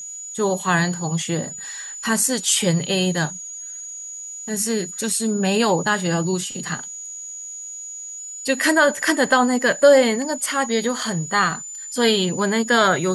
就华人同学，他是全 A 的，但是就是没有大学要录取他，就看到看得到那个对那个差别就很大，所以我那个有